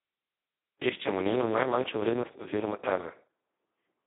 Iščemo njeno najmanjšo vrednost oziroma teme.